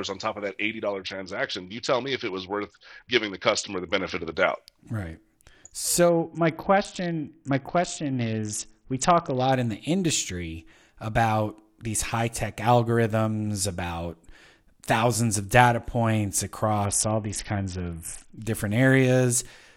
on top of that $80 transaction, you tell me if it was worth giving the customer the benefit of the doubt. Right. So my question my question is we talk a lot in the industry about these high-tech algorithms about thousands of data points across all these kinds of different areas.